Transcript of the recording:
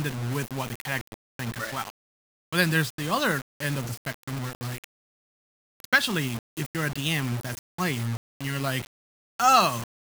blended with what the character would think right. as well. But then there's the other end of the spectrum where like especially if you're a DM that's playing and you're like, "Oh,